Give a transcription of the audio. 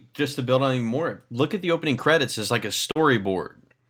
just to build on even more. Look at the opening credits as like a storyboard